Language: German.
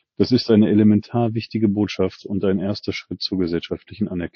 Das ist eine elementar wichtige Botschaft und ein erster Schritt zur gesellschaftlichen